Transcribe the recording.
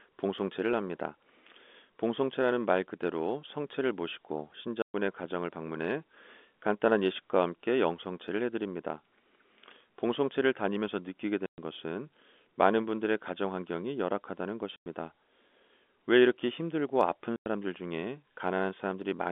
봉송체를 합니다. 봉송체라는 말 그대로 성체를 모시고 신자분의 가정을 방문해 간단한 예식과 함께 영성체를 해드립니다. 봉송체를 다니면서 느끼게 되는 것은 많은 분들의 가정 환경이 열악하다는 것입니다. 왜 이렇게 힘들고 아픈 사람들 중에 가난한 사람들이 많은